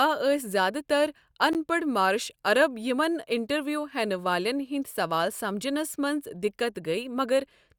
ٲسۍ زِیٛادٕ تَر اَنپَڑ مارش عرب یِمَن انٹرویو ہٮ۪نہٕ والٮ۪ن ہٕنٛد سوال سمجھنَس منٛز دِقت گٔیہِ مگر